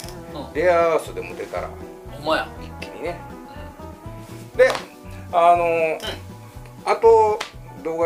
レアアースでも出たらほん一気にね、であのーうん、あと動画